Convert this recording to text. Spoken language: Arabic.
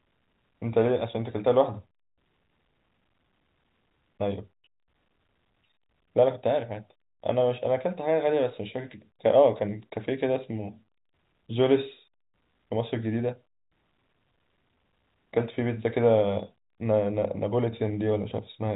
انت ليه عشان انت اكلتها لوحدك ايوه لا انا كنت عارف انت انا مش انا اكلت حاجه غاليه بس مش فاكر ك... اه كان كافيه كده اسمه جوليس في مصر الجديده اكلت فيه بيتزا كده ن... ن... نابوليتان دي ولا مش عارف اسمها